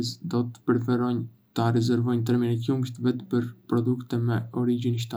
do të preferonin ta rezervonin termin "qumësht" vetëm për produktet me origjinë